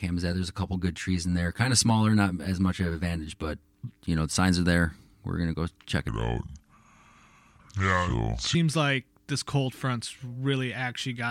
cam is at. There's a couple good trees in there, kind of smaller, not as much of an advantage, but you know the signs are there. We're gonna go check it out. Yeah, so. it seems like this cold front's really actually got